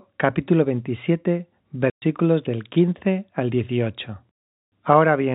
capítulo 27 versículos del 15 al 18. Ahora bien,